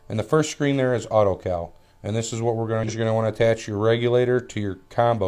And the first screen there is Auto Cal, and this is what we're going is you're going to want to attach your regulator to your combo